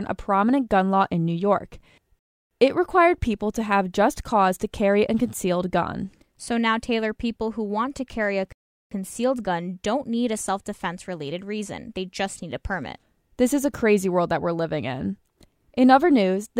a prominent gun law in New York. It required people to have just cause to carry a concealed gun. So now, Taylor, people who want to carry a concealed gun don't need a self defense related reason. They just need a permit. This is a crazy world that we're living in. In other news, the